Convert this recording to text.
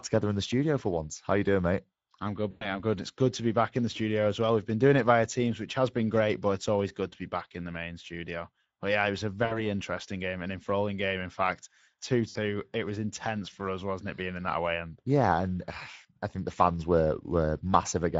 together in the studio for once. How you doing, mate? I'm good, I'm good. It's good to be back in the studio as well. We've been doing it via Teams, which has been great, but it's always good to be back in the main studio. But yeah, it was a very interesting game, an enthralling game, in fact. 2 2. It was intense for us, wasn't it, being in that away end? Yeah, and I think the fans were were massive again